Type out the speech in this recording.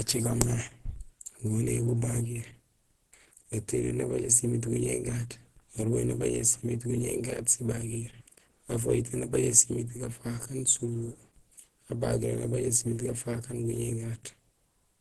gacigaam mé goniyee gubagiir. Atiyoree nabajé simiit guñéén gaat, arubahéén nabajé simiit guñéén gaat sibagiir, afojitéén nabajé simiit gafaak aan surubo, abaligéén nabajé simiit gafaak aan guñéén gaat.